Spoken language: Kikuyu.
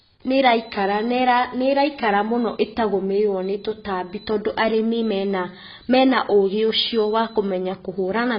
nĩ ĩraikara, nĩ ĩraikara mũno ĩtagũmĩirwo nĩ tũtambi tondũ arĩmi mena ũũgĩ ũcio wa kũmenya kũhũrana